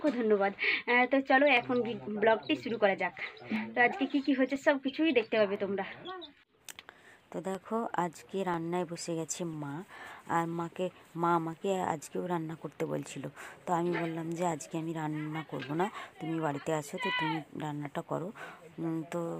ধন্যবাদ তো চলো এখন ব্লগটি শুরু করা যাক তো আজকে কি কি হচ্ছে সব কিছুই দেখতে পাবে তোমরা তো দেখো আজকে রান্নায় বসে গেছে মা আর মাকে মা আমাকে আজকেও রান্না করতে বলছিল তো আমি বললাম যে আজকে আমি রান্না করব না তুমি বাড়িতে আছো তো তুমি রান্নাটা করো তো